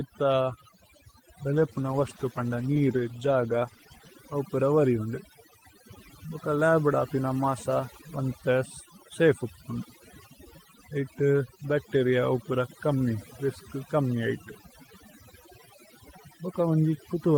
ഐഥ ഭേലേപു ന। വസ്തു പന്ദ നീരു ജഗ, അവ്പുര വര്രി ഉന്ദു। ഭോക ലബ്ദ് അപിന മാസ വന്ഥേസ് സേഇഫ് ഉപ്പുന് ഐഥ। ബക്തേരിഅ അവ്പുര കമ്മി രിസ്ക് കമി। ഐഥ ഭോക വന്ജി കുഥുവേല്